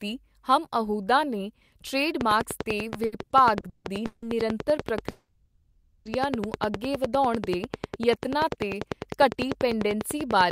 ਹਮਅਹੁਦਾ ਨੇ trade marks ਤੇ ਵਿਭਾਗ ਦੀ ਨਿਰੰਤਰ ਪ੍ਰਕਿਰਿਆ ਨੂੰ ਅੱਗੇ ਵਧਾਉਣ ਦੇ ਯਤਨਾਂ ਤੇ ਘਟੀ ਪੇਂਡੇਂਸੀ ਬਾਰੇ